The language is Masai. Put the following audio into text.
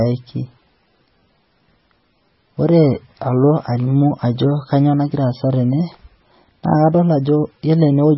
orpaeki. Ore alo alimu ajo kanyoo nagira aasa tene naa kadol ajo iyiolo enewueji